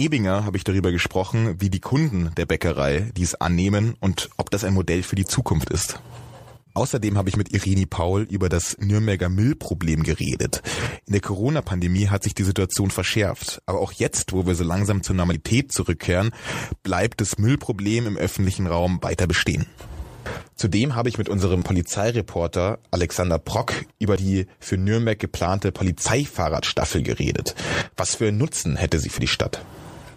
Ebinger habe ich darüber gesprochen, wie die Kunden der Bäckerei dies annehmen und ob das ein Modell für die Zukunft ist. Außerdem habe ich mit Irini Paul über das Nürnberger Müllproblem geredet. In der Corona-Pandemie hat sich die Situation verschärft. Aber auch jetzt, wo wir so langsam zur Normalität zurückkehren, bleibt das Müllproblem im öffentlichen Raum weiter bestehen. Zudem habe ich mit unserem Polizeireporter Alexander Brock über die für Nürnberg geplante Polizeifahrradstaffel geredet. Was für einen Nutzen hätte sie für die Stadt?